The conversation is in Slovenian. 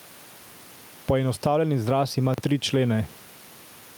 Poenostavljen izraz ima tri člene.